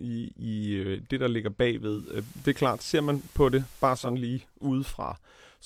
i, i øh, det, der ligger bagved. Øh, det er klart, ser man på det bare sådan lige udefra, så